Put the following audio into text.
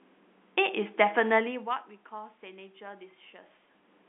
it is definitely what we call signature